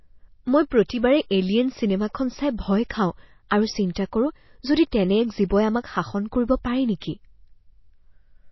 মই প্ৰতিবাৰে "এলিয়েন" চিনেমাখন চাই ভয় খাওঁ আৰু চিন্তা কৰো যদি তেনে এক জীৱই আমাক শাসন কৰিব পাৰে নেকি।